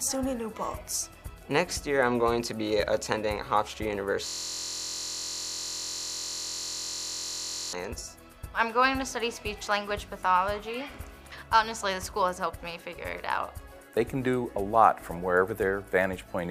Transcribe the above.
SUNY New Paltz. Next year, I'm going to be attending Hofstra University, science. I'm going to study speech language pathology. Honestly, the school has helped me figure it out. They can do a lot from wherever their vantage point